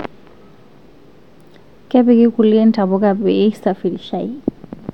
Kepiki kulie ntapuka peisafirishai